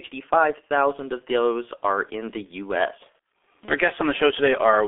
65,000 of those are in the U.S. Our guests on the show today are